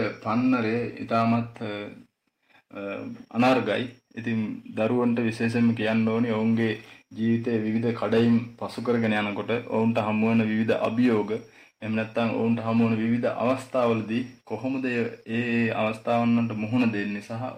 පන්නරය ඉතාමත් අනර්ගයි ඉතින් දරුවන්ට විශේෂම කියන්න ඕනි ඔවුන්ගේ ජීවිතය විධ කඩයිම් පසුකරගෙන යනකොට ඔවුන්ට හමුවන විධ අභියෝග එමනැත්තං ඔවුන්ට හමුවන විධ අවස්ථාවලදී කොහොමද ඒ අවස්ථාවන්නට මුහුණ දෙන්නේ සහ